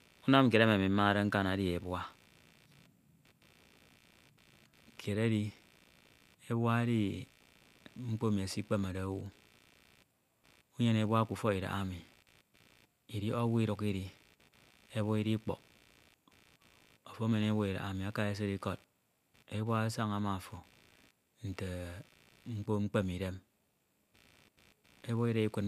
Unam kied emi ami mmade nkan edi ebua. Kied edi ebua edi mkpo emi esikpemede owu, unyene ebua k'ufọk idahaemi idiọk owu iduk idi ebua idikpọk, ofo emen ebua idahaemi aka esid ikọd ebua asaña ma ofo nte mkpo mkpeme idem ebua ida ikud